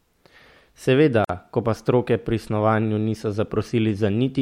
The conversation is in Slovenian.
Seveda, ko pa stroke pri snovanju niso zaprosili za niti